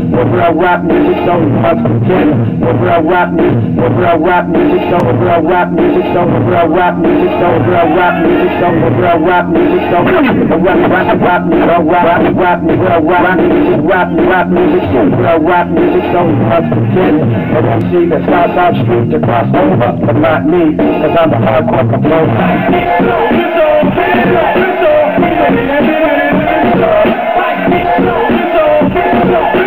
over I rap music, over I rap music, over I rap music, over I rap music, over I rap music, over I rap music, over I rap music, over I rap music, rap music I rock rap music, rap music I rock rap music, over I rap music, rock rap music, over I rap music, rap music rock Montana, rap music see the rap music Street to rap music but not rap music i I'm rap music composer. It's rap music so, it's rap music so, it's rap music so,